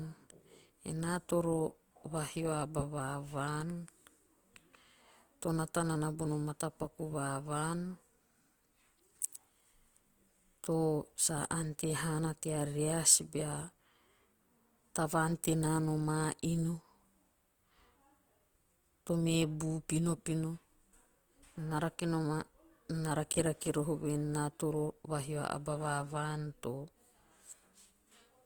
enaa toro vahio a aba va vaan. to nata nana bono matapaku va vaan. to sa ante haana tea reas bea tavaan tenaa noma inu. to me pu pinopino. Naa na rake nom a nao na rakerake roho voen naa toro vahio a aba va vaan to-